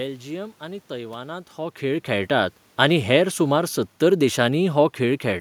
Belgium आनी तैवानांत हो खेळ खेळटात, आनी हेर सुमार सत्तर देशांनीय हो खेळ खेळटात.